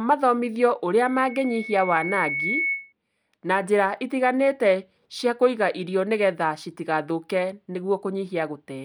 mathomithio ũrĩa mangĩnyihia wanangi, na njĩra itiganĩte cia kũiga irio, nĩgetha citigathũke nĩguo kũnyihia gũte.